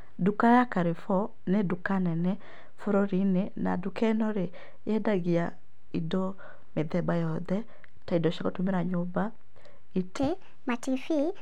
Nduka ya Carrefour nĩ nduka nene bũrũri-inĩ na nduka ĩno rĩ yendagia indo mĩthemba yothe, ta indo cia gũtũmĩra nyũmba, itĩ, matibii